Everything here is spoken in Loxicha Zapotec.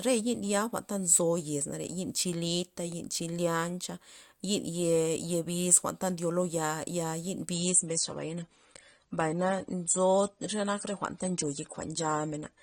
re yi'n ya jwa'nta nzo yez nare yi'n chilita, yi'n chileancha, yi'n yei ya biz jwa'n ta ndyo lo ya'bei, ya' yi'n biz xabayna, mbyana nzo xenak jwa'nta ncho yek jwa'n nchamen